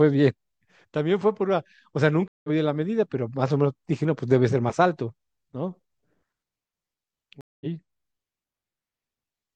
fue bien. También fue por una, o sea, nunca sabido la medida, pero más o menos dije, no, pues debe ser más alto, ¿no?